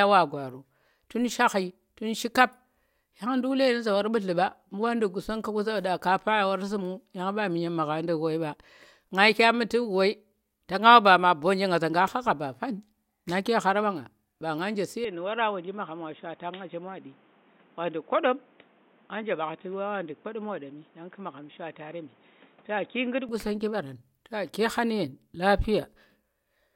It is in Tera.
wa gwa ro tu̱n shakhi tu̱n shi kap yang nɗu̱k leeni za wor wu nlu̱ ɓa mu wa nɗu̱k Qusongga ku za ka pan wor su̱ mu yang mɓami nyem magha nɗu̱k woi ɓa nga yi kya mu̱ti mɓu̱ woi ta nga wa ba ma mbonye nga za kha khagha ba fang, nake khar mɓa nga mba nga nje su̱yen nu̱ wora wonji magham wa shwata nga chem wa nɗu̱ wa nɗu̱k koɗom aa nje mbang twk ɓa, wa nɗu̱k koɗo ku̱ waɗami yang ku̱ magham shwataremi tu̱ aa ki ngu̱t Qusonggi barang tu̱ aa ki kha nu̱ yen lapiya